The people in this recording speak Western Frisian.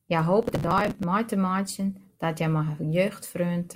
Hja hopet de dei mei te meitsjen dat hja mei har jeugdfreon